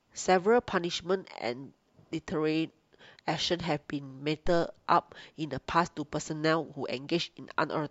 severe punishments and deterrent action have been meted out in the past to personnel who engaged in